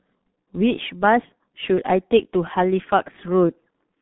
which bus should I take to Halifax Road